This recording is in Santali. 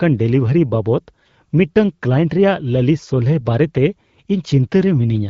ᱟᱠᱟᱱ ᱰᱮᱞᱤᱵᱷᱟᱨᱤ ᱵᱟᱵᱟᱚᱫᱽ ᱢᱤᱫᱴᱟᱝ ᱠᱞᱟᱭᱮᱱᱴ ᱨᱮᱭᱟᱜ ᱞᱟᱞᱤᱥ ᱥᱚᱞᱦᱮ ᱵᱟᱨᱮᱛᱮ ᱤᱧ ᱪᱤᱱᱛᱟᱹ ᱨᱮ ᱢᱤᱱᱟᱹᱧᱼᱟ